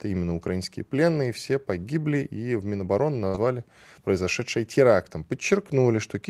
именно украинские пленные, все погибли, и в Минобороны назвали произошедшее терактом. Подчеркнули, что Киев